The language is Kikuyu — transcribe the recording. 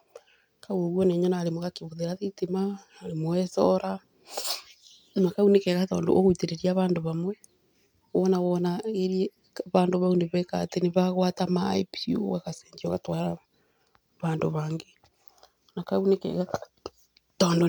Kau rĩmwe nĩnyonaga gakĩhũthĩra thitima, rĩmwe solar, na kau nĩ kega tondũ ũgũitĩrĩria bandũ bamwe wona wona iri....bandũ bau nibeka atĩ nĩ bagwata maaĩ biũ ũgacenjia ugatwara bandũ bangĩ. Na kau nĩ kega tondũ